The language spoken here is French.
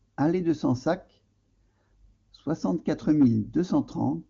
Allée de Sensacq, soixante-quatre mille deux cent trente